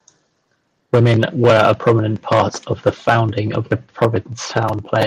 Women were a prominent part of the founding of the Provincetown